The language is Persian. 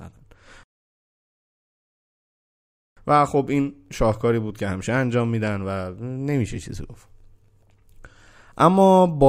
و خب این شاهکاری بود که همیشه انجام میدن و نمیشه چیزی گفت اما